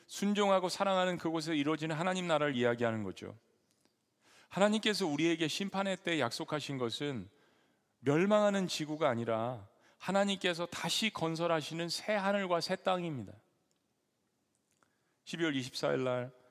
순종하고 사랑하는 그곳에 이루어지는 하나님 나라를 이야기하는 거죠. 하나님께서 우리에게 심판의 때 약속하신 것은 멸망하는 지구가 아니라 하나님께서 다시 건설하시는 새 하늘과 새 땅입니다. 12월 24일 날